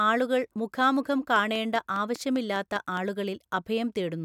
ആളുകൾ മുഖാമുഖം കാണേണ്ട ആവശ്യമില്ലാത്ത ആളുകളിൽ അഭയം തേടുന്നു.